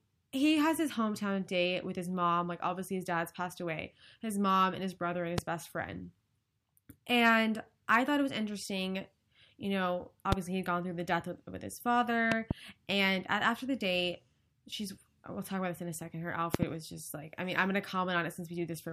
he has his hometown date with his mom. Like obviously his dad's passed away. His mom and his brother and his best friend. And I thought it was interesting. You know, obviously he'd gone through the death with, with his father, and at, after the date, she's we'll talk about this in a second. Her outfit was just like, I mean, I'm gonna comment on it since we do this for